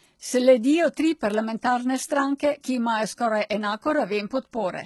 Sledijo tri parlamentarne stranke, ki imajo skoraj enako raven podpore.